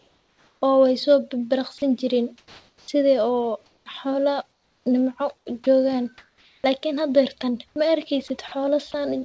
weyso bir birqi jire lakin hada maakeysid maxaa